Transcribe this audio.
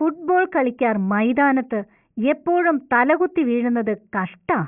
Football കളിക്കാർ മൈതാനത്ത് എപ്പോഴും തലകുത്തി വീഴുന്നത് കഷ്ടാ.